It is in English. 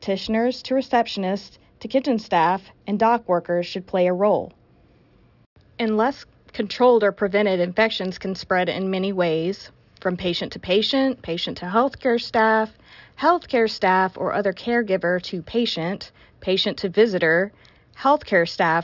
practitioners to receptionists to kitchen staff and dock workers, should play a role. Unless controlled or prevented infections can spread in many ways, from patient to patient, patient to healthcare staff, healthcare staff or other caregiver to patient, patient to visitor, healthcare staff